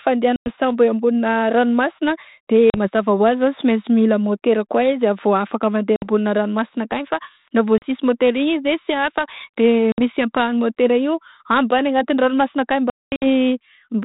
fandehagnan'ny sambo eo ambonina ranomasina de mazava ho azy sy mainsy mila môtera koa izy vao afaka mandeha ambonina ranomasina akany fa raha vao sisy môtera igny izy de tsy afaka de de misy apahany môtera io ambagny agnaty ranomasina akany mba tsy mba